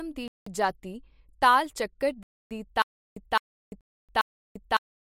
ਦੀ ਜਾਤੀ ਤਾਲ ਚੱਕਰ ਦੀ